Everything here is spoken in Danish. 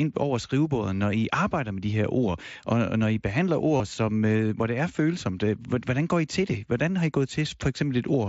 ind over skrivebordet, når I arbejder med de her ord, og når I behandler ord, som, øh, hvor det er følsomt? Øh, hvordan går I til det? Hvordan har I gået til for eksempel et ord